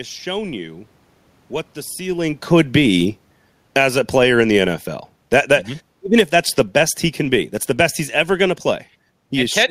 has shown you what the ceiling could be as a player in the NFL. That that mm-hmm. even if that's the best he can be, that's the best he's ever going to play. He